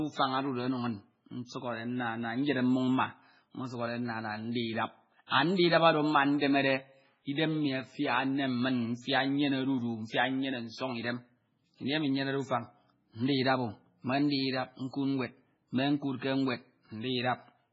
ufañ. odude ono inn, nsukhode nnana nyene mmọñ mma mosukhore nnana ndii idap an ndu idap oro mma ndemere idem mmi anak enem mmin, mfiak unyene odudu, mfiak nyene nsọñ ideme ini emi unyenede ufañ ndii idapo, mme ndiha idap, nkuud nwed mme nkuudke nwed ndii idap